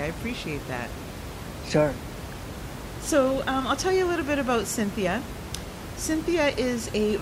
i appreciate that sure so um, i'll tell you a little bit about cynthia cynthia is a